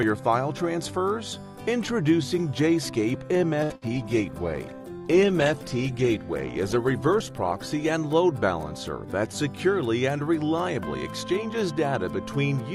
your file transfers? Introducing JScape MFT Gateway. MFT Gateway is a reverse proxy and load balancer that securely and reliably exchanges data between